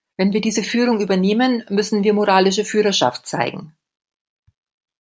Wenn wir diese Führung übernehmen, müssen wir moralische Führerschaft zeigen.